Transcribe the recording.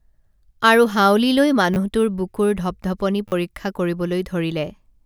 আৰু হাঁউলি লৈ মানুহটোৰ বুকুৰ ঢপঢপনি পৰীক্ষা কৰিবলৈ ধৰিলে